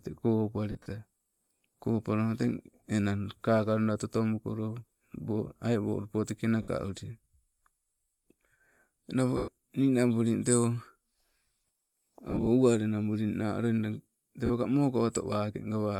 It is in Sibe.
te kopuwalito wai. Kopuwalama teng enang kaka loida totobukoloo, ai wolupoo teke nakawi napo ninabulii te- o awoo uwali nabulii naa loida tewoo ka mokabulii wakee gawakoo.